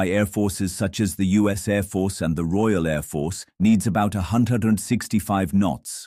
by air forces such as the US Air Force and the Royal Air Force, needs about 165 knots,